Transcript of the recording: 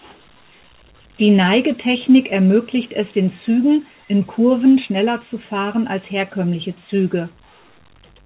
Die Neigetechnik ermöglicht es den Zügen, in Kurven schneller zu fahren als herkömmliche Züge.